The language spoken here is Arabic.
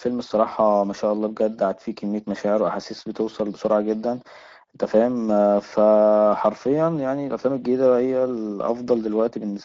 الفيلم الصراحة ما شاء الله بجد عاد فيه كمية مشاعر وأحاسيس بتوصل بسرعة جدا انت فاهم آه، فحرفيا يعني الافلام الجديده هي الافضل دلوقتي بالنسبه